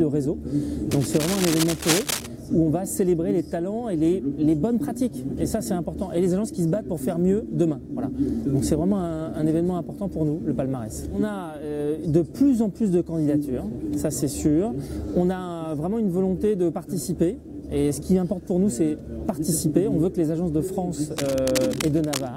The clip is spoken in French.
réseaux. Donc c'est vraiment un événement pour eux où on va célébrer les talents et les, bonnes pratiques, et ça c'est important, et les agences qui se battent pour faire mieux demain. Voilà. Donc c'est vraiment un, événement important pour nous, le palmarès. On a euh, de plus en plus de candidatures, ça c'est sûr. On a vraiment une volonté de participer et ce qui importe pour nous, c'est participer. On veut que les agences de France euh, et de Navarre